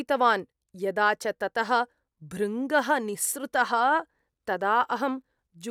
कर्तितवान्, यदा च ततः भृङ्गः निःसृतः तदा अहं